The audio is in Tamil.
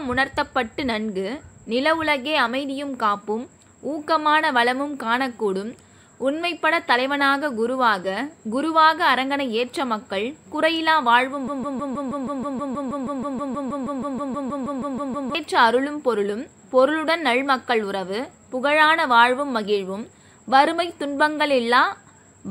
உணர்த்தப்பட்டு நன்கு நில உலகே அமைதியும் காப்பும் ஊக்கமான வளமும் காணக்கூடும் உண்மைப்பட தலைவனாக குருவாக குருவாக அரங்கனை ஏற்ற மக்கள் குறையிலா வாழ்வும் தேவைக்கேற்ற அருளும் பொருளும் பொருளுடன் நல்மக்கள் உறவு புகழான வாழ்வும் மகிழ்வும் வறுமை துன்பங்களில்லா